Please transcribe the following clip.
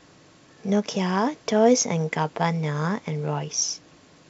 Nokia Dolce and Gabbana and Royce